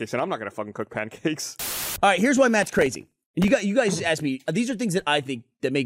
and I'm not gonna fucking cook pancakes. All right, here's why Matt's crazy. And you got you guys asked me these are things that I think that make